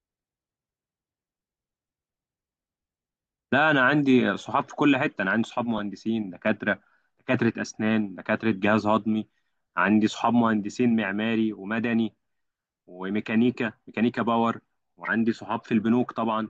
لا انا عندي صحاب في كل حته انا عندي صحاب مهندسين دكاتره دكاتره اسنان دكاتره جهاز هضمي عندي صحاب مهندسين معماري ومدني وميكانيكا ميكانيكا باور وعندي صحاب في البنوك طبعا